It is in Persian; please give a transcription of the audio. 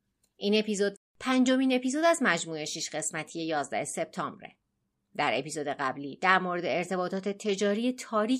این اپیزود پنجمین اپیزود از مجموعه 6 قسمتی 11 سپتامبره. در اپیزود قبلی در مورد ارتباطات تجاری تاریک